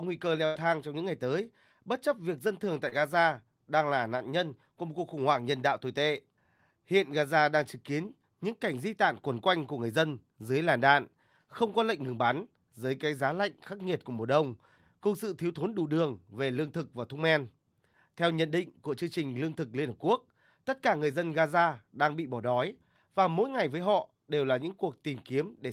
nguy cơ leo thang trong những ngày tới, bất chấp việc dân thường tại Gaza đang là nạn nhân của một cuộc khủng hoảng nhân đạo tồi tệ. Hiện Gaza đang chứng kiến những cảnh di tản quần quanh của người dân dưới làn đạn, không có lệnh ngừng bắn dưới cái giá lạnh khắc nghiệt của mùa đông, cùng sự thiếu thốn đủ đường về lương thực và thuốc men. Theo nhận định của chương trình Lương thực Liên Hợp Quốc, tất cả người dân Gaza đang bị bỏ đói và mỗi ngày với họ đều là những cuộc tìm kiếm để